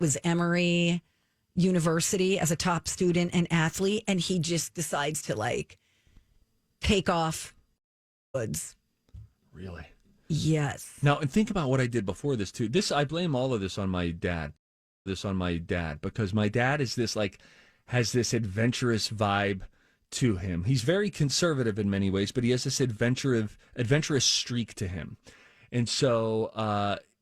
was Emory University as a top student and athlete. And he just decides to like take off woods. Really? Yes. Now, and think about what I did before this too. This I blame all of this on my dad because my dad is this like has this adventurous vibe to him. He's very conservative in many ways, but he has this adventurous adventurous streak to him. And so uh,